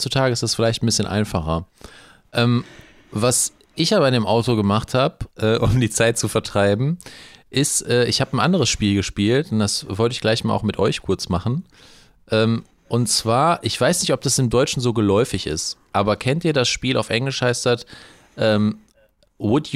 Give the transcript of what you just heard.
heutzutage ist das vielleicht ein bisschen einfacher. Ähm, was ich aber in dem Auto gemacht habe, äh, um die Zeit zu vertreiben, ist, äh, ich habe ein anderes Spiel gespielt und das wollte ich gleich mal auch mit euch kurz machen. Ähm, und zwar, ich weiß nicht, ob das im Deutschen so geläufig ist, aber kennt ihr das Spiel, auf Englisch heißt das ähm, Would